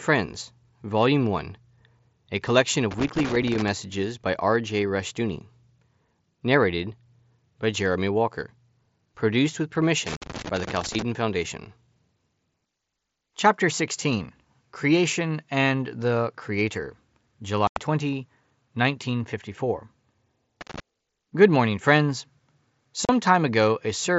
Friends, Volume 1, a collection of weekly radio messages by R.J. Rushdoony. Narrated by Jeremy Walker. Produced with permission by the Chalcedon Foundation. Chapter 16 Creation and the Creator, July 20, 1954. Good morning, friends. Some time ago, a